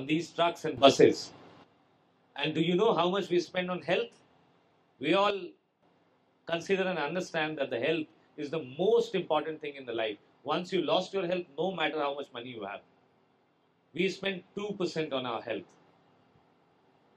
these trucks and buses. And do you know how much we spend on health? We all consider and understand that the health is the most important thing in the life. Once you lost your health, no matter how much money you have, we spend 2% on our health